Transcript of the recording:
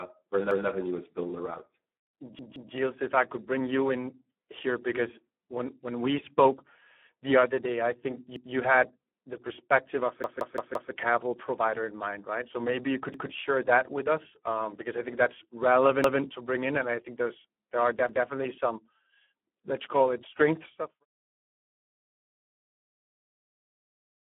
uh, where Levenue is built around Gilles, if I could bring you in here, because when when we spoke the other day, I think you had the perspective of the capital provider in mind, right? So maybe you could share that with us, um, because I think that's relevant to bring in, and I think there's there are definitely some let's call it strengths of revenue-based financing over others, where you sit on the capital